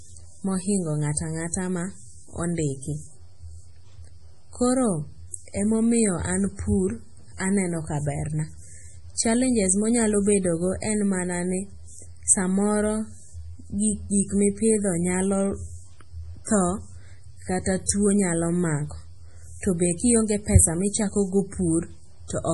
mohingo ng'ata ng'ata ma ondiki. Koro emomiyo an pur aneno kaber na . challenges monyalo bedogo en mana ni samoro gik mipidho nyalo tho kata tuwo nyalo mako, to be kionge pesa michakogo pur, to